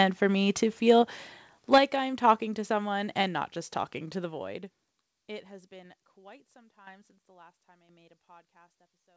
and for me to feel like I'm talking to someone and not just talking to the void. It has been quite some time since the last time I made a podcast episode,